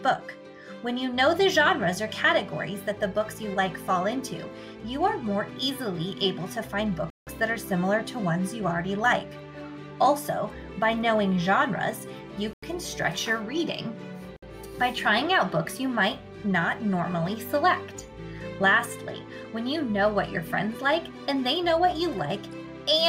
book? When you know the genres or categories that the books you like fall into, you are more easily able to find books that are similar to ones you already like. Also, by knowing genres, you can stretch your reading by trying out books you might not normally select. Lastly, when you know what your friends like and they know what you like,